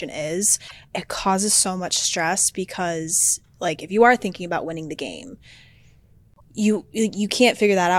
is it causes so much stress because like if you are thinking about winning the game you you can't figure that out